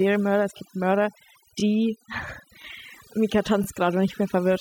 Serienmörder, es gibt Mörder, die Mika tanzt gerade und ich bin verwirrt.